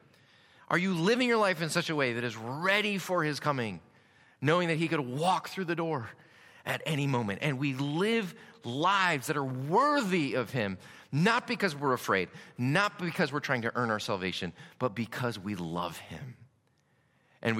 Are you living your life in such a way that is ready for his coming, knowing that he could walk through the door at any moment? And we live lives that are worthy of him, not because we're afraid, not because we're trying to earn our salvation, but because we love him and